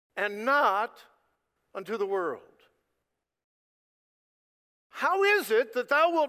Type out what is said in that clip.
and not unto the world? How is it that thou wilt